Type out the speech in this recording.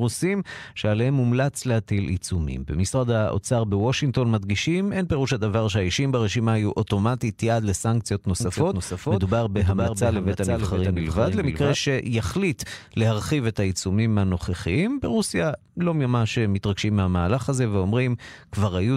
רוסים, שעליהם מומלץ להטיל עיצומים. במשרד האוצר בוושינגטון מדגישים, אין פירוש הדבר שהאישים ברשימה יהיו אוטומטית יעד לסנקציות נוספות. מדובר בהמלצה לבית הנבחרים בלבד, למקרה שיחליט להרחיב את העיצומים הנוכחיים. ברוסיה לא ממש מתרגשים מהמהלך הזה ואומרים, כבר היו